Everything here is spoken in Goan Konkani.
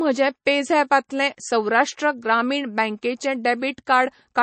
म्हजें पेझॅप तलें सौराष्ट्र ग्रामीण बँक चें डेबिट कार्ड